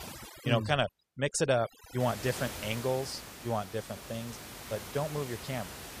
You know, mm. kind of mix it up. You want different angles, you want different things, but don't move your camera.